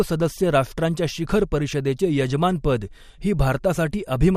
सदस्य राष्ट्रांच्या शिखर परिषदेचे यजमानपद ही भारतासाठी